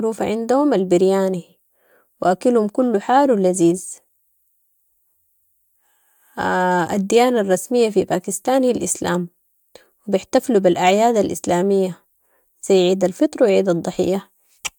معروفة عندهم البرياني و اكلهم كلو حار و لذيذ الديانة الرسمية في باكستان هي الإسلام و بيحتفلوا بال اعياد الإسلامية زي عيد الفطر و عيد الضحية.